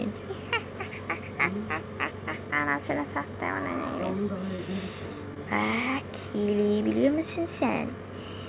Anasını sattı ona neymiş. Bak hileyi biliyor musun sen?